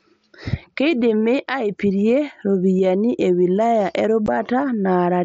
Keidimi aipirie ropiyiani e wilaya e rubata naararieki